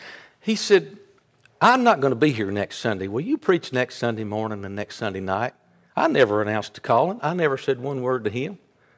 He said, I'm not going to be here next Sunday. Will you preach next Sunday morning and next Sunday night?" I never announced to Colin. I never said one word to him.